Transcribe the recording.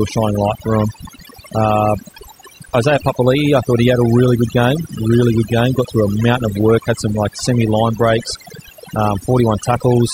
shining light for him. Uh, Isaiah Papali'i, I thought he had a really good game, really good game. Got through a mountain of work, had some like semi line breaks, um, 41 tackles,